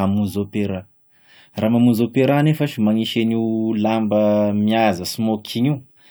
hamonzy opéra, raha mamonzy opéra nefa sy magnishy an'io lamba mihaza smoking io,